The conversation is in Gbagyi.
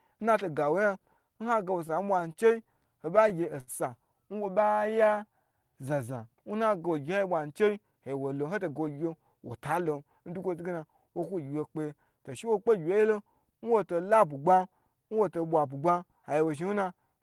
n ha gawo sa chewi, ho ba gye osa nwo ba ya zhna zhna ho ba gye woi lo n ho to gawo gyiwye wota lon ntu gena woku gyiwye kpeye, wo kpe gyi wye ye n woi to la bugba, n woi to bwa bugba a gye kwo zhin nwuna